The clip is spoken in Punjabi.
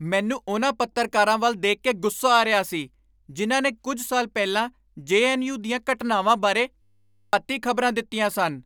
ਮੈਨੂੰ ਉਨ੍ਹਾਂ ਪੱਤਰਕਾਰਾਂ ਵੱਲ ਦੇਖ ਕੇ ਗੁੱਸਾ ਆ ਰਿਹਾ ਸੀ ਜਿਨ੍ਹਾਂ ਨੇ ਕੁੱਝ ਸਾਲ ਪਹਿਲਾਂ ਜੇ.ਐੱਨ.ਯੂ. ਦੀਆਂ ਘਟਨਾਵਾਂ ਬਾਰੇ ਪੱਖਪਾਤੀ ਖ਼ਬਰਾਂ ਦਿੱਤੀਆਂ ਸਨ।